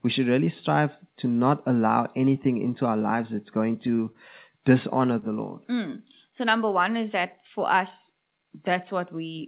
We should really strive to not allow anything into our lives that's going to dishonor the Lord. Mm. So number one is that for us, that's what we